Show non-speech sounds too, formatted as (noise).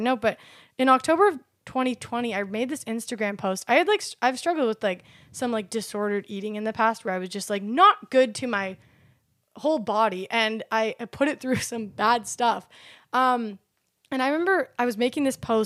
note, but in October of 2020 i made this instagram post i had like i i've struggled with like some like disordered eating in the past where i was just like not good to my whole body and i, I put it through (laughs) some bad stuff um and i remember i was making this post